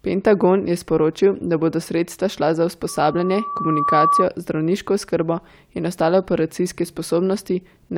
Pentagon je sporočil, da bodo sredstva šla za usposabljanje, komunikacijo, zdravniško oskrbo in ostale operacijske sposobnosti,